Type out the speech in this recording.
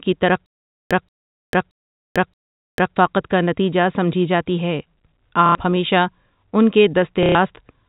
کی ترقی رفاقت کا نتیجہ سمجھی جاتی ہے، آپ ہمیشہ ان کے دست راست